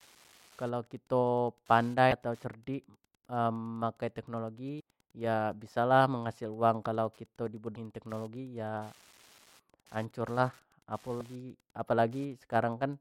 kalau kita pandai atau cerdik memakai teknologi ya bisalah menghasilkan uang kalau kita dibodohin teknologi ya hancurlah apalagi apalagi sekarang kan